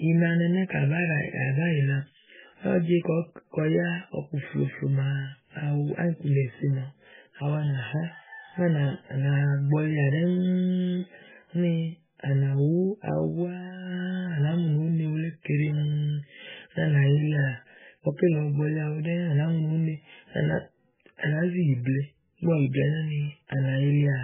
ina nɛnɛ̀ kayi à bà ɖàá yila kayi à bá yìla yá ùú je kɔ yá ɔku flòo flòo màaɖu ányiku nì èsèse màawu, awu ànà há úni àná gbɔlià ɖɛ́ŋú, úni à ná wú awu búáá, à nàá mu nì ùú ne wulé keɖeŋ úni à nà yilià ígbɔké lèe ɔwɔ gbɔli awu ɖɛ́ŋú à nàá zi yì ble. ígbɔ ɔwɔ yì ble wulé ɛnɛ́ úni à nà yilià